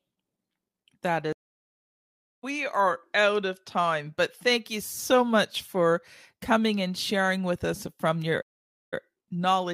That is we are out of time, but thank you so much for coming and sharing with us from your knowledge